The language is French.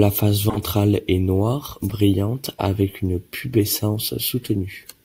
La face ventrale et noire, brillante, avec une pubescence soutenue.